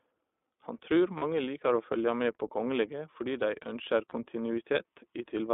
Han trur mange likar å følgja med på kongelege fordi dei ønskjer kontinuitet i